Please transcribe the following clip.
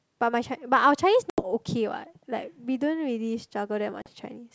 but my Chi~ but our Chinese okay what like we don't really struggle that much Chinese